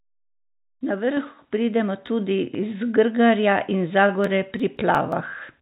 Na vrh pridemo tudi iz Grgarja in Zagore pri Plavah.